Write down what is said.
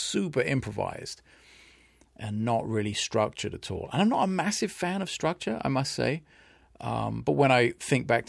super improvised and not really structured at all. And I'm not a massive fan of structure, I must say. Um, but when I think back